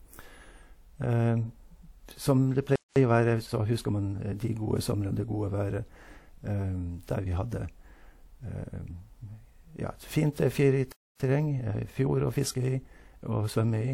p Som det pleier å være, så husker man de gode somrene, det gode været, der vi hadde, ja, et fint ferieterreng, fjord å fiske i og svømme i.